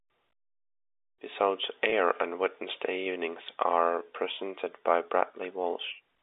Episodes air on Wednesday evenings and are presented by Bradley Walsh.